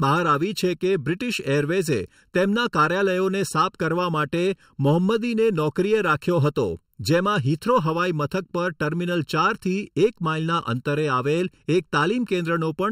બહાર આવી છે કે બ્રિટિશ એરવેઝે તેમના કાર્યાલયોને સાફ કરવા માટે મોહંમદીને નોકરીએ રાખ્યો હતો, જેમાં હિથ્રો હવાઇમથક પર ટર્મિનલ ચાર થી એક માઈલના અંતરે આવેલ એક તાલીમ કેન્દ્રનો